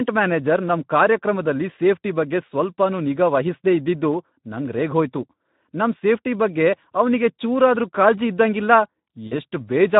Manager ನಮ್ ಕಾರ್ಯಕ್ರಮದಲ್ಲಿ safety ಬಗ್ಗೆ ಸ್ವಲ್ಚನೂ ನಿಗಾ ವಹಿಸ್ದೇ ಇದ್ದಿದ್ದು ನಂಗ್ ರೇಗ್ಹೋಯ್ತು. ನಮ್ ಸೇಫ್ಟಿ ಬಗ್ಗೆ ಅವ್ನಿಗ್ ಚೂರಾದ್ರೂ ಕಾಳ್ಜಿ ಇದ್ದಂಗಿಲ್ಲ! ಎಷ್ಟ್